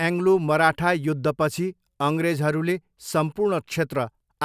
Anglo Maratha युद्धपछि अङ्ग्रेजहरूले सम्पूर्ण क्षेत्र